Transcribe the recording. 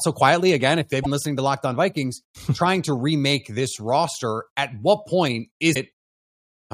so quietly again if they've been listening to Locked On Vikings trying to remake this roster at what point is it